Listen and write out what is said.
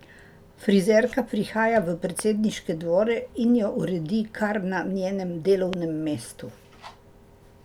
Frizerka prihaja v predsedniške dvore in jo uredi kar na njenem delovnem mestu.